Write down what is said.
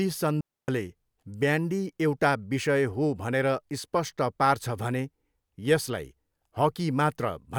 सन्दर्भले bandy एउटा विषय हो भनेर स्पष्ट पार्छ भने, यसलाई हकी मात्र